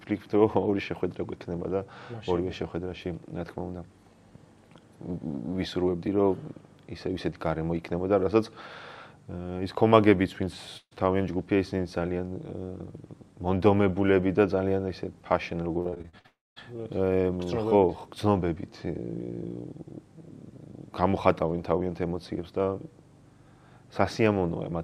ფლიქტო ორი შეხვედრა გვექნება და ორივე შეხვედრაში რა თქმა უნდა ვისურვებდი რომ ისე ისეთ გარემო იქნებოდა რასაც ის კომაგებიც ვინც თავიანთ ჯგუფია ისინი ძალიან მონდომებულები და ძალიან ისე ფაშენ როგორ არის ემოციები ხო გწნობებით გამოხატავენ თავიანთ ემოციებს და სასიამოვნოა